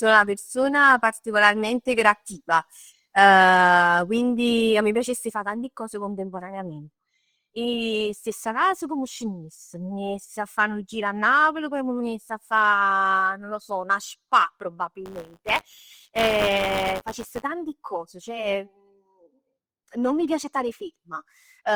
'na persona particolarmente iperattiva. Quindi a me m' piacess 'e fa tanti cos contemporaneament. E stess 'a casa, comm scenness, m' ne jess 'a fa nu gir 'a Napoli, poi me ne jess a fa, non lo so, 'na spa probabilmente, facess tanti cos, ceh non mi piace stare ferma.